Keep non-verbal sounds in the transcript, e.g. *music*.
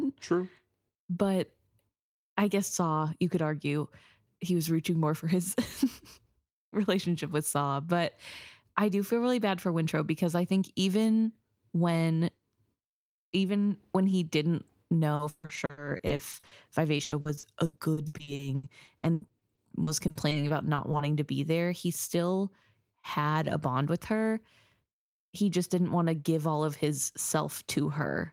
True. But I guess Sa, you could argue, he was reaching more for his *laughs* relationship with Sa. But I do feel really bad for Wintrow because I think even when even when he didn't know for sure if Vivacia was a good being and was complaining about not wanting to be there, he still had a bond with her. He just didn't want to give all of his self to her.